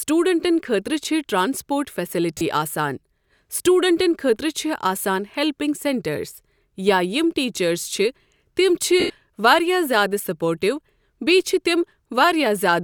سٹیوڈنٹن خأطرٕ چھ transport facility آسان۔ سٹیوڈنٹن خأطر چھ آسان ہٮ۪لپِنگ سینٹر۔ یا یِم ٹیٖچٔرس چھ تِم چھ واریاہ زیٛادٕ سپوٹو بیٚیہِ چھ تِم واریاہ زیٛادٕ